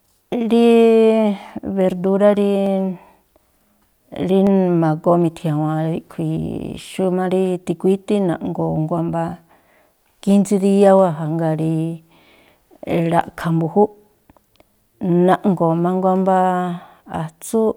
Rí berdúrá rí rí ma̱goo mi̱thia̱wa̱a ríꞌkhui̱ xú má rí tikuítí, na̱ꞌngo̱o̱ nguá mbá kínsí díá wáa̱ ja. Jngáa̱ rí ra̱ꞌkha̱ mbu̱júúꞌ, na̱ꞌngo̱o̱ má nguá mbá atsú